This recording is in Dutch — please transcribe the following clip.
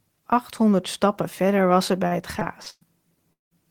800 stappen verder was ze bij het gaas.